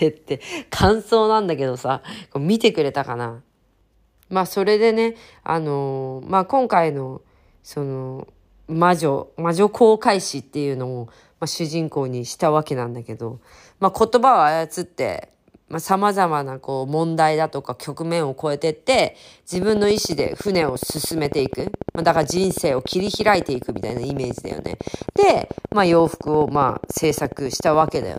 てって感想なんだけどさ見てくれたかなまあそれでねあのまあ今回のその魔女魔女航海士っていうのをまあ、主人公にしたわけなんだけど、まあ、言葉を操ってさまざ、まなこう問題だとか局面を超えてって自分の意思で船を進めていく、まあ、だから人生を切り開いていくみたいなイメージだよね。で、まあ、洋服をまあ制作したわけだよ。